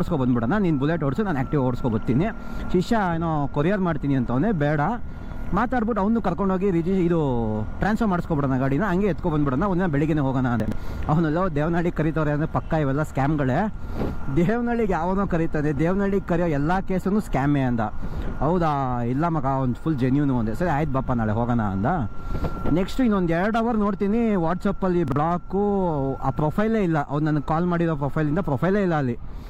ಓಡಿಸ್ಕೊ ಬಂದ್ಬಿಡೋಣ ನೀನು ಬುಲೆಟ್ ಓಡಿಸು ನಾನು ಆ್ಯಕ್ಟಿವ್ ಓಡಿಸ್ಕೊ ಬರ್ತೀನಿ ಶಿಷ್ಯ ಏನೋ ಕೊರಿಯರ್ ಮಾಡ್ತೀನಿ ಅಂತವನೇ ಬೇಡ ಮಾತಾಡ್ಬಿಟ್ಟು ಅವನು ಕರ್ಕೊಂಡೋಗಿ ರಿಜಿ ಇದು ಟ್ರಾನ್ಸ್ಫರ್ ಮಾಡಿಸ್ಕೊಬಿಡೋಣ ಗಾಡಿನ ಹಂಗೆ ಎತ್ಕೊ ಬಂದ್ಬಿಡೋಣ ಒಂದಿನ ಹೋಗೋಣ ಅಂದೆ ಅವನೆಲ್ಲ ದೇವನಹಳ್ಳಿ ಕರೀತವ್ರೆ ಅಂದರೆ ಪಕ್ಕ ಇವೆಲ್ಲ ಸ್ಕ್ಯಾಮ್ಗಳೇ ದೇವನಹಳ್ಳಿಗೆ ಯಾವನೋ ಕರೀತಾನೆ ದೇವನಹಳ್ಳಿಗೆ ಕರೆಯೋ ಎಲ್ಲ ಕೇಸೂ ಸ್ಕ್ಯಾಮೇ ಅಂದ ಹೌದಾ ಇಲ್ಲ ಮಗ ಒಂದು ಫುಲ್ ಜೆನ್ಯೂನು ಒಂದೇ ಸರಿ ಆಯ್ತು ಬಪ್ಪ ನಾಳೆ ಹೋಗೋಣ ಅಂದ ನೆಕ್ಸ್ಟ್ ಇನ್ನೊಂದು ಎರಡು ಅವರ್ ನೋಡ್ತೀನಿ ವಾಟ್ಸಪ್ಪಲ್ಲಿ ಬ್ಲಾಕು ಆ ಪ್ರೊಫೈಲೇ ಇಲ್ಲ ಅವ್ನು ನನಗೆ ಕಾಲ್ ಮಾಡಿರೋ ಪ್ರೊಫೈಲಿಂದ ಪ್ರೊಫೈಲೇ ಇಲ್ಲ ಅಲ್ಲಿ